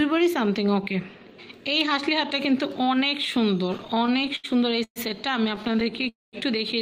দুই ভরি something okay এই হাসলি হারটা কিন্তু অনেক সুন্দর অনেক সুন্দর এই সেটটা আমি আপনাদেরকে একটু দেখিয়ে